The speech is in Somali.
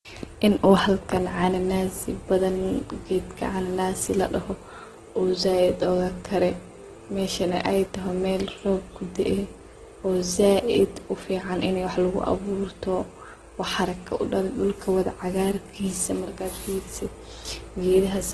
In oo haalkan cananaas badhan geedka cananaas ladaho oo zaid oogagare. Meshani aay tohoo meel roob kudaaye oo zaid u fican in waxa lagu aburto waxa xarago oo daan dulka wadha cagaar kiisa marka aad fiirisid gedaha